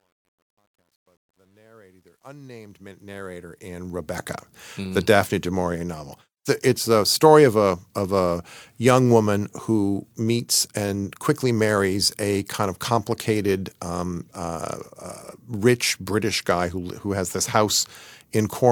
in the podcast, but the narrator, the unnamed narrator in Rebecca, mm. the Daphne du Maurier novel. It's the story of a of a young woman who meets and quickly marries a kind of complicated, um, uh, uh, rich British guy who who has this house in Cornwall